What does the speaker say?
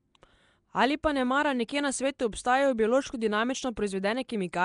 Ali pa nemara nekje na svetu obstajajo biološko dinamično proizvedene